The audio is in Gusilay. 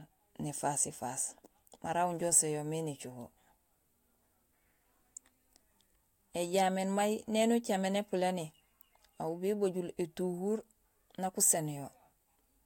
néfasifaas, mara aw inja uséén yo mé nécoho. Ējaméén may néni ucaméén épuléni, aw bébajul étuhur nak uséén yo,